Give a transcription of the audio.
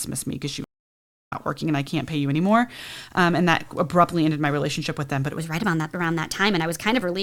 dismiss me because she not working and I can't pay you anymore," um, and that abruptly ended my relationship with them. But it was right around that around that time, and I was kind of relieved